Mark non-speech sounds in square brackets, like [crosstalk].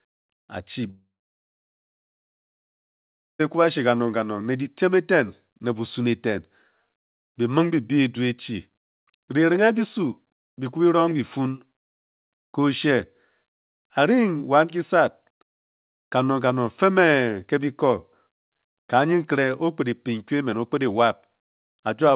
a-chi. Bi ekwabashi kanong kanong, ne dyitiem e-teng. ne busun e-tce, de [unintelligible] kyirinshe bisu bi ku bi roung kifun ke oshe a-rirgh wan kisad kanong kanong fee mee ke bike. ka-nyi nkere o-kpad de pay nkui e-men o-kped de wap, a-jo